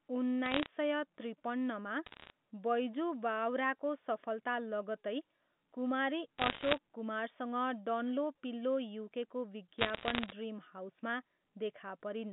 उन्नाइस सय त्रिपन्नमा, बैजू बावराको सफलता लगत्तै, कुमारी अशोक कुमारसँग डन्लोपिल्लो युकेको विज्ञापन ड्रिम हाउसमा देखा परिन्।